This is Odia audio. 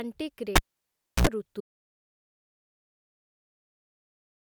ଆଟ୍‌ଲାଣ୍ଟିକ୍‌ରେ ଋତୁ